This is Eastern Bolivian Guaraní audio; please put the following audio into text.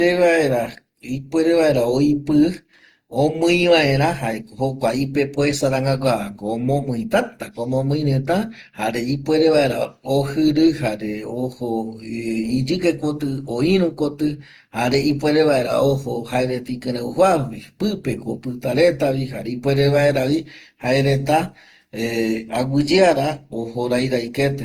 vaera oipƚ omƚi vaera jaeko jokua ipepoesa rangaguavako omomƚi tätako omomƚi reta jare ipuere vaera ojƚirƚ jare ojo iyƚke kotƚ o iru kotƚ jare ipuere vaera ojo jaereta ikƚreƚ ojoa rupi pƚpeko opƚta retavi jare ipuere vaeravi jaeretga aguƚyera ojorai rai ketƚ